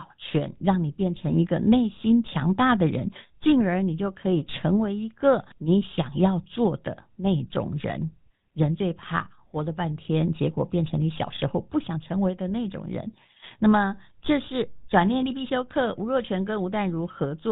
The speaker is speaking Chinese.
权，让你变成一个内心强大的人，进而你就可以成为一个你想要做的那种人。人最怕。活了半天，结果变成你小时候不想成为的那种人。那么，这是转念力必修课。吴若泉跟吴淡如合作，